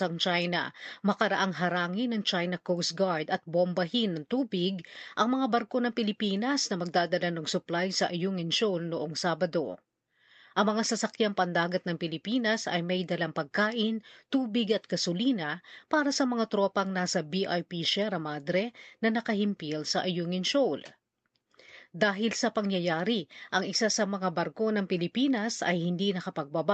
China. Makaraang harangin ng China Coast Guard at bombahin ng tubig ang mga barko ng Pilipinas na magdadala ng supply sa Ayungin Shoal noong Sabado. Ang mga sasakyang pandagat ng Pilipinas ay may dalang pagkain, tubig at gasolina para sa mga tropang nasa BIP Sierra Madre na nakahimpil sa Ayungin Shoal. Dahil sa pangyayari, ang isa sa mga barko ng Pilipinas ay hindi nakapagbaba